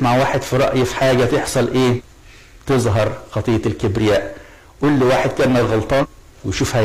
مع واحد في راي في حاجه تحصل ايه تظهر خطيه الكبرياء قول له واحد كان غلطان ويشوف